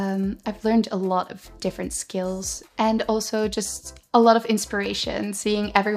Um, I've learned a lot of different skills and also just a lot of inspiration. Seeing everyone's